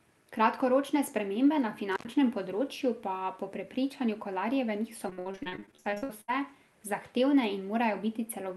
Kratkoročne spremembe na finančnem področju pa po prepričanju Kolarjeve niso možne, saj so vse zahtevne in morajo biti